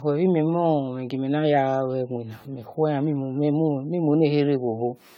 ghan-khue iyan mi mue-lekhere bho-bho